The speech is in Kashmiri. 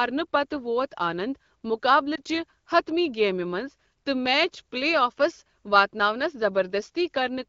ہارنہٕ پتہٕ ووت آننٛد مُقابلہٕ چہِ حطمی گیمہِ منٛز تہٕ میچ پلے آفس واتناونس زبردستی كرنہٕ